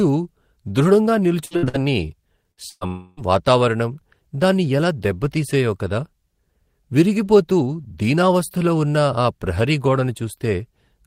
దృఢంగా నిల్చున్నదాన్ని, సమయం, వాతావరణం దాన్ని ఎలా దెబ్బతీసాయో కదా! విరిగిపోతూ దీనావస్థలో ఉన్న ఆ ప్రహరీ గోడను చూస్తే